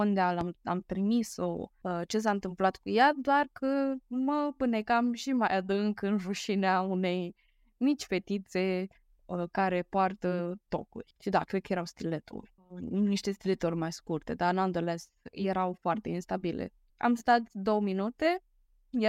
unde l-am, am trimis-o, uh, ce s-a întâmplat cu ea, doar că mă pânecam și mai adânc în rușinea unei mici fetițe uh, care poartă mm. tocuri. Și da, cred că erau stileturi niște strituri mai scurte, dar nonetheless erau foarte instabile. Am stat două minute, iar